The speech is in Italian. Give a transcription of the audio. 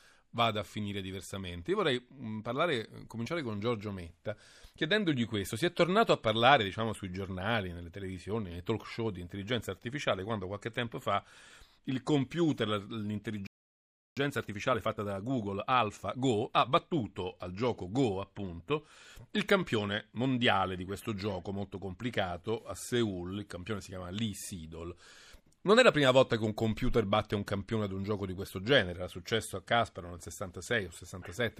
vada a finire diversamente. Io vorrei mm, parlare, cominciare con Giorgio Metta, chiedendogli questo. Si è tornato a parlare, diciamo, sui giornali, nelle televisioni, nei talk show di intelligenza artificiale, quando qualche tempo fa il computer, l'intelligenza artificiale fatta da Google, Alpha Go, ha battuto al gioco Go, appunto, il campione mondiale di questo gioco molto complicato a Seoul, il campione si chiama Lee Sidol. Non è la prima volta che un computer batte un campione ad un gioco di questo genere, era successo a Kasparov nel 66 o 67,